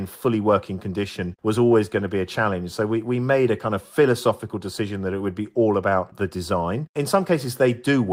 fully working condition was always going to be a challenge. So we, we made a kind of philosophical decision that it would be all about the design. In some cases, they do